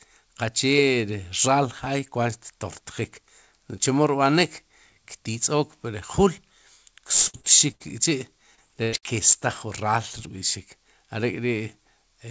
qaqchee ri raal jaay kwaat xtortjik, n'oj chemo rb'anik, ktizook pri juul ksutxik k'chi' rech keestaaj wu raal, rb'i'xiik, arek'ri